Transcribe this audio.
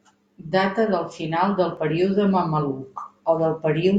Data del final del període mameluc, o del període